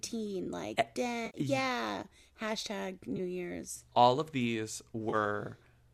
Like, uh, eh, yeah. yeah, hashtag New Year's. All of these were